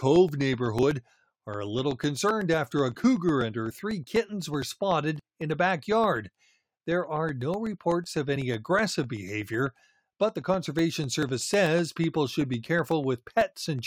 Cove neighborhood are a little concerned after a cougar and her three kittens were spotted in the backyard. There are no reports of any aggressive behavior, but the Conservation Service says people should be careful with pets and